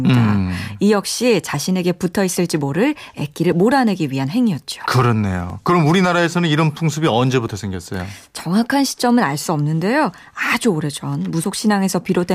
음. 이 역시 자신에게 붙어 있을지 모를 애끼를 몰아내기 위한 행위였죠. 그렇네요. 그럼 우리나라에서는 이런 풍습이 언제부터 생겼어요? 정확한 시점은 알 수 없는데요. 아주 오래전 무속신앙에서 비롯된